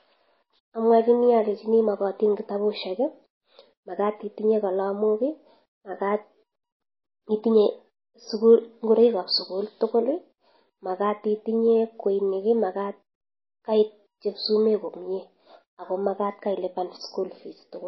Amwachinii alechinii makatin kitabushiek makat itinye kalamok makat itinye ngoroik ab sukul tugul makat itinye kweinik makat kaichop sumek komie ako makat kailipan school fees tugul